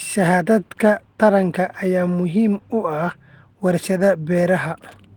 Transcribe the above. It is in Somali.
Shahaadada taranka ayaa muhiim u ah warshadaha beeraha.